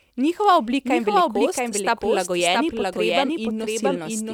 Njihova oblika in velikost sta prilagojeni potrebam in